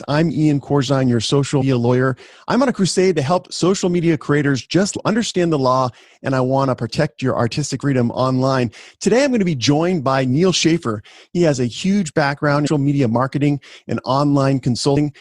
I'm Ian Corzine, your social media lawyer. I'm on a crusade to help social media creators just understand the law, and I want to protect your artistic freedom online. Today, I'm going to be joined by Neal Schaffer. He has a huge background social media marketing and online consulting.